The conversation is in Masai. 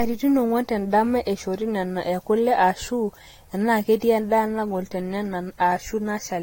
katitin ong'wan tendama eishori nena ekule ashu enaa ketii endaa nagol tenena aashu